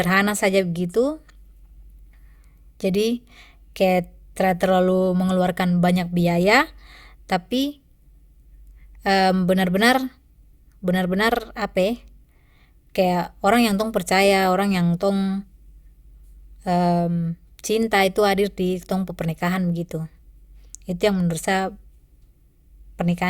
sederhana saja begitu, jadi kaya tra terlalu mengeluarkan banyak biaya tapi benar benar, benar benar kaya orang yang tong percaya orang yang tong cinta itu hadir di tong pu pernikahan begitu, itu yang menurut sa, pernikahan